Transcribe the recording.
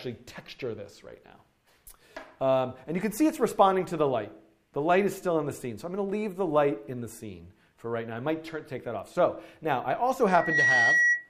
texture this right now. Um, and you can see it's responding to the light. The light is still in the scene. So I'm going to leave the light in the scene for right now. I might turn, take that off. So now I also happen to have